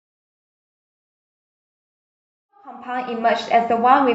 eventually six were tested on mice and a single compound emerged as the one with